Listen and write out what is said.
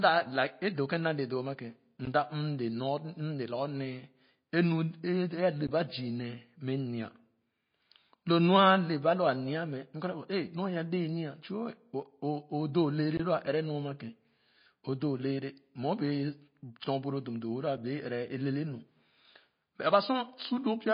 ala wke é doo ama kén m da m le mo lorgor nee é ue é le ba zii nee mɛ nya lo mu ãã le ba lo a nya mɛ m kɔ a ne kɔ é lo aya le nya tui o o da leɛce lo a ɛrɛ nu ama kèn o doo leɛɛ mo obee tɔr bu lo dum doo wo lo a bee ɛra leele nu mɛ aba so su mi pya